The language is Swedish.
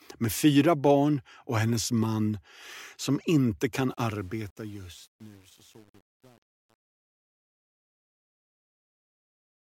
med fyra barn och hennes man som inte kan arbeta just nu så såg det verkligen dystert ut för Beatrice och hennes familj.